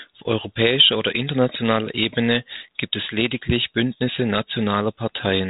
Auf europäischer oder internationaler Ebene gibt es lediglich Bündnisse nationaler Parteien.